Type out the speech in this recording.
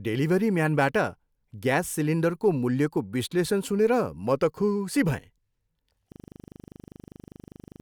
Delivery म्यानबाट gas सिलिन्डरको मूल्यको विश्लेषण सुनेर म त खुसी भएँ।